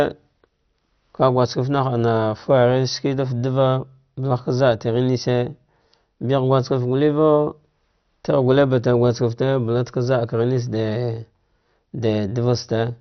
aka fuske fte nah furaghai sheda fate dava, kaza al tare neshi bagh guske fte gullaca, tar fule batar guske fte, balate ka za ka gha neshin de de davaste